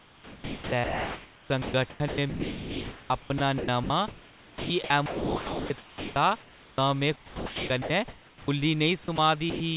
जिसलै संगठन ने मिगी अपना नमां सी.ऐम्म.ओ. घोशत कीता तां में खुशी कन्नै फुल्ली नेईं समाऽ दी ही